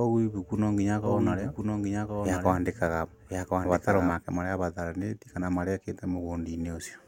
ũguo ibuku no nginya akorwo narĩo rĩa kũandĩkaga mabataro make marĩa mabataranĩtie na marĩa ekĩte mũgũnda-inĩ ũcio.